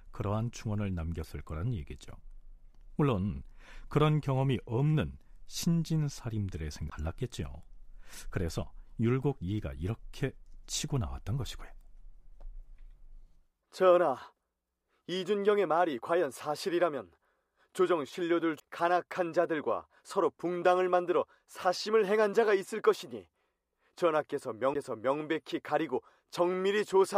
그러한 충언을 남겼을 거란 얘기죠. 물론 그런 경험이 없는 신진사림들의 생각은 달랐겠지요. 그래서 율곡 이가 이렇게 치고 나왔던 것이고요. 전하, 이준경의 말이 과연 사실이라면 조정 신료들 간악한 자들과 서로 붕당을 만들어 사심을 행한 자가 있을 것이니 전하께서 명백히 가리고 정밀히 조사하여